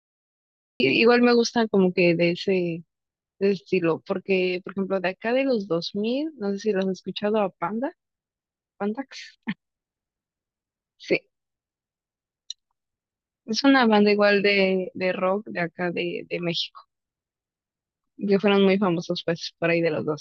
buscar. igual me gusta como que de ese, de ese estilo. Porque, por ejemplo, de acá de los 2000 no sé si los has escuchado a Panda, Pandax. Sí, es una banda igual de, de rock de acá de, de México. Que fueron muy famosos pues por ahí de los dos